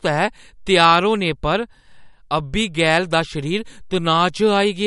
त्यार होने पर अबीगैल दा शरीर तनाऽ च आई